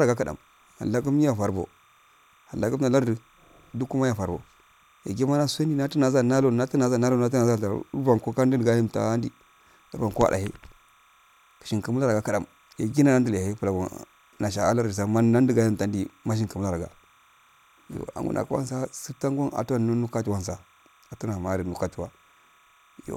mulagakadam allagum yafanbo hallagum a lardu dukuma yafarbo yagima nasunni na tunaza nata nazal nali natunzal nalu abanku kandal nahun tandi takanko adahe kushigi mularo ko mularago kadam yagina nandul yahe plagiu nasha lardu zaman nandi nashingu mularaga iyo angol nakurmansa suftangu atam nun kadwansa atuna nadam katuwa iyo